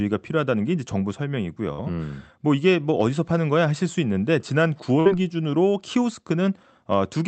주의가 필요하다는 게 이제 정부 설명이고요. 음. 뭐 이게 뭐 어디서 파는 거야 하실 수 있는데 지난 9월 기준으로 키오스크는 어, 두개